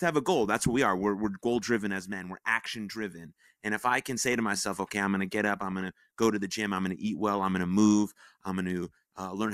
to have a goal that's what we are we're, we're goal driven as men we're action driven and if i can say to myself okay i'm going to get up i'm going to go to the gym i'm going to eat well i'm going to move i'm going to uh, learn